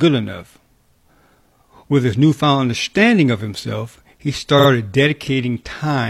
good enough. With his newfound understanding of himself, he started dedicating time